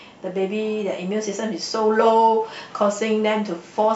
the baby their immune system is so low causing them to fall